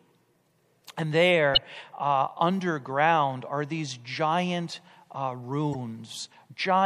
And there, uh, underground, are these giant uh, rooms,